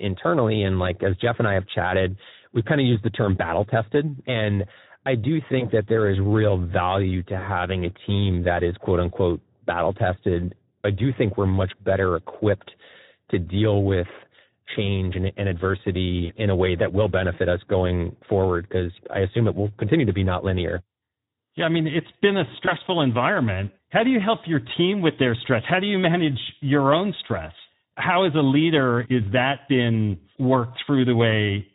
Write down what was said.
internally, and like as Jeff and I have chatted, we've kind of used the term battle tested. And I do think that there is real value to having a team that is quote unquote battle tested. I do think we're much better equipped to deal with change and, and, adversity in a way that will benefit us going forward because I assume it will continue to be not linear. Yeah, I mean, it's been a stressful environment. How do you help your team with their stress? How do you manage your own stress? How, as a leader, is that been worked through the way